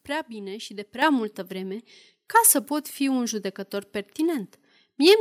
prea bine și de prea multă vreme ca să pot fi un judecător pertinent. Mie